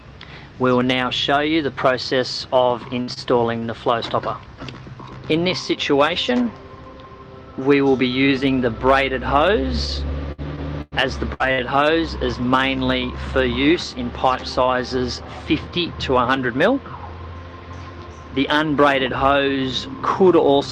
We will now show you the process of installing the flow stopper. In this situation we will be using the braided hose as the braided hose is mainly for use in pipe sizes 50 to 100 mil. The unbraided hose could also